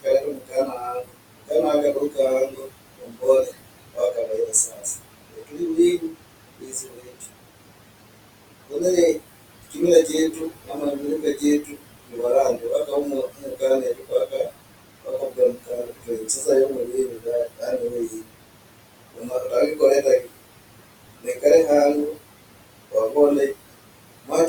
vakareta mukana hango. Mukana wakaduka hango vambole wakavaira sasa. utuliiwenyu widzi wetu. Kunini kimila chetu chivora ndi wakwa mkana wetukwakwavula mukana kutura wenye. Sasa wena wenyu da yaani wenyu. Otange kuleta. mwikale hango. vavole.